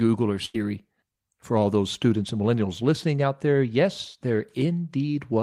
Google or Siri. For all those students and millennials listening out there, yes, there indeed